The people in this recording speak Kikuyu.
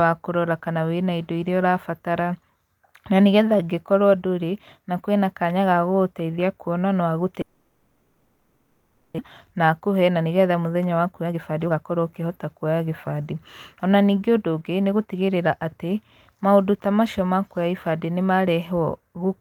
wa kũrora kana wĩna indo iria ũrabatara, na nĩgetha angĩkorwo ndũrĩ, na kwĩna kanya ga gũgũteithia kuona no agũteithĩrĩrie na akũhe, na nĩgetha mũthenya wa kuoya gĩbandĩ ũgakorwo ũkĩhota kuoya gĩbadĩ. Ona nĩngĩ ũndũ ũngĩ, nĩgũtigĩrĩra atĩ, maũndũ ta macio ma kuoya ibandĩ nĩmarehwo